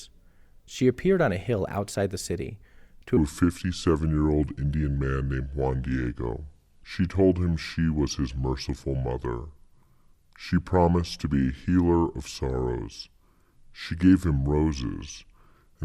She appeared on a hill outside the city to a 57 year old Indian man named Juan Diego. She told him she was his merciful mother. She promised to be a healer of sorrows. She gave him roses, and